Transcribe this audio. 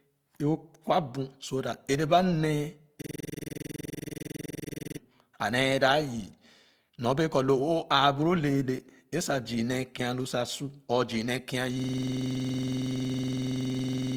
é o kwa buh so that ɛra ba nee é a nee dap yii nor bee kɔ lo o aa lo laale é sa zii nee kia lu sa su or zii nee kia yii o